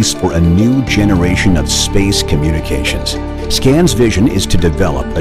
for a new generation of space communications. SCAN's vision is to develop a